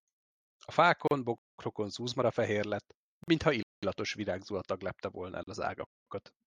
A fákon, bokrokon zúzmara fehérlett, mintha illatos virágzuhatag lepte volna el az ágakat.